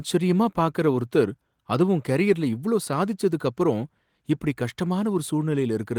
ஆச்சரியமா பார்க்கற ஒருத்தர் அதுவும் கரியர்ல இவ்ளோ சாதிச்சதுக்கு அப்பறம் இப்படி கஷ்டமான ஒரு சூழ்நிலைல இருக்கறது